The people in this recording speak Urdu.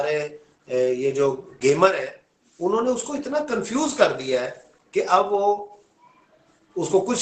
سارے یہ جو گیمر ہیں انہوں نے اس کو اتنا کنفیوز کر دیا ہے کہ اب وہ اس کو کچھ